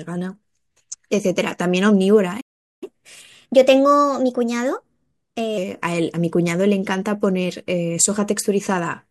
vegana, etcétera. También omnívora, ¿eh? Yo tengo mi cuñado, eh, a él, a mi cuñado le encanta poner eh, soja texturizada